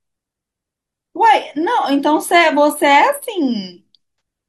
Uai, não, então você, você é assim,